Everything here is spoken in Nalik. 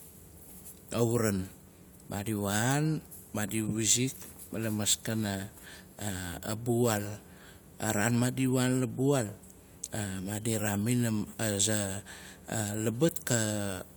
lauran. Maadi waan, maadi wizik, ma lamaskana buaal. Arraan maadi waan la buaal, maadi raamun azalabat ka